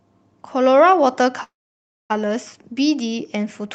Colora Water Colours B D and